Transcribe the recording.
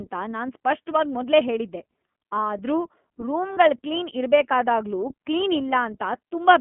ಅಂತ ನಾನು ಸ್ಪಷ್ಟವಾಗ್ ಮೊದ್ಲೇ ಹೇಳಿದ್ದೆ, ಆದ್ರೂ ರೂಮ್‌ಗಳ್ ಕ್ಲೀನ್ ಇರಬೇಕಾದಾಗ್ಲೂ ಕ್ಲೀನ್ ಇಲ್ಲ ಅಂತ ತುಂಬಾ